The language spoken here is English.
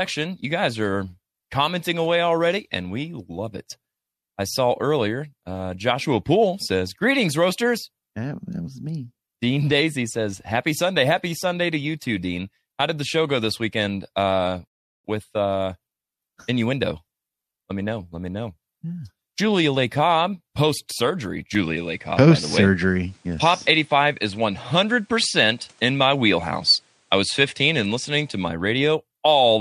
section, you guys are commenting away already, and we love it. I saw earlier, uh, Joshua Poole says, Greetings, roasters. That, that was me. Dean Daisy says, Happy Sunday. Happy Sunday to you too, Dean. How did the show go this weekend uh, with uh, innuendo? Let me know. Let me know. Yeah. Julia Lay Cobb, post surgery. Julia Lay Cobb, post surgery. Yes. Pop 85 is 100% in my wheelhouse. I was 15 and listening to my radio all